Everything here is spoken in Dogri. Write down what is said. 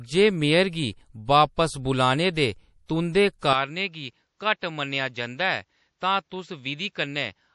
जे मेयर गी बापस बुलाने दे तुंʼदे कारणें गी घट्ट मन्नेआ जंदा ऐ, तां तुस विधी कन्नै